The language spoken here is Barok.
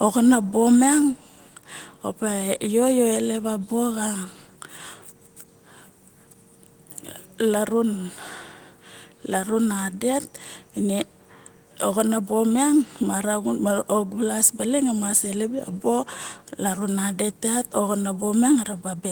miang opa ya elep a bo ya larun adet me oxona bo miang mara oxulas baling emas xun a bo a larun adet yat oxona bi miang eraba